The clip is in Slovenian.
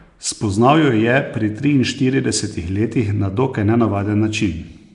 Spoznal jo je pri triinštiridesetih letih na dokaj nenavaden način.